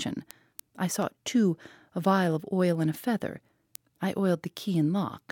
I sought, too, a vial of oil and a feather. I oiled the key and lock.